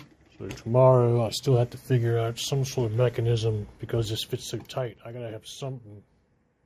tomorrow. I still have to figure out some sort of mechanism because this fits so tight. I gotta have something